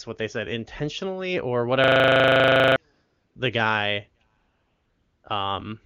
what they said intentionally or whatever the guy um